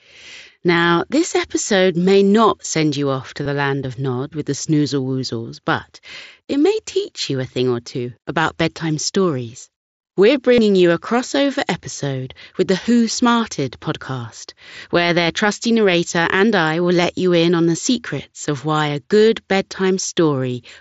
Now, this episode may not send you off to the land of Nod with the snoozle woozles, but it may teach you a thing or two about bedtime stories we're bringing you a crossover episode with the Who Smarted podcast, where their trusty narrator and I will let you in on the secrets of why a good bedtime story